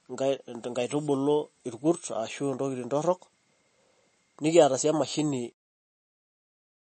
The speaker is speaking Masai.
inkaitubulu irkurs ashu intokiting torrok, nikiata si emashini..